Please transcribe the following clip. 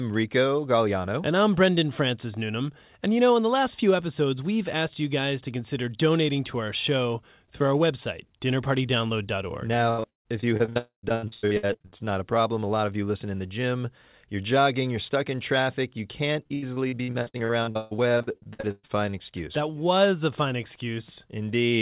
Rico Galliano. And I'm Brendan Francis Noonan. And you know, in the last few episodes, we've asked you guys to consider donating to our show through our website, dinnerpartydownload.org. Now, if you have done so yet, it's not a problem. A lot of you listen in the gym, you're jogging, you're stuck in traffic, you can't easily be messing around on the web. That is a fine excuse. That was a fine excuse. Indeed.